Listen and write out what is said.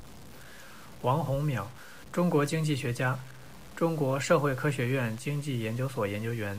王宏淼，中国经济学家，中国社会科学院经济研究所研究员